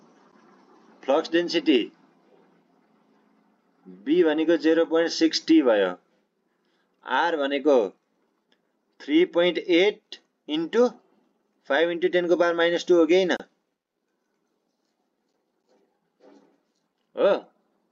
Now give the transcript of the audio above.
flux density B भनेको zero point six T भयो R भनेको three point eight into five into टेनको power minus two हो कि होइन हो